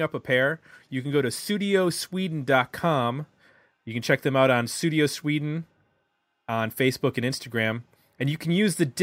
up a pair, you can go to studiosweden.com. You can check them out on Studio Sweden on Facebook and Instagram. And you can use the Dig